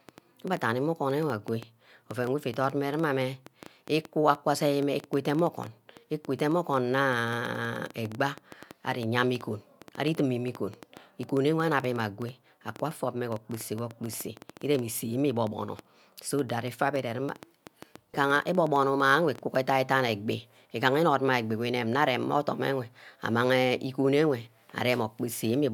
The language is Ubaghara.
abbe adan orgon iye ago, oven wu ivu idot mme nna agoi orgon iye ago, oven wu ivu idot mme nna agoi aku aka siame iku idem ogon. ari idimimi-igon. igon wer anabime agoi aka afon mme ke okpor iseh ke okpor iseh irem iseh ibor-borno so that ifa wu re-ruma igaha ibor-borno ewe iku gba ada-dan egbi, igaha enit mma egbi wu igmang erem odom ewe, amang igon ewe areme okpor ise we